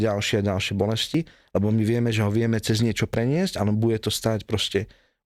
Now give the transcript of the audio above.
ďalšie a ďalšie bolesti, lebo my vieme, že ho vieme cez niečo preniesť, ale bude to stať proste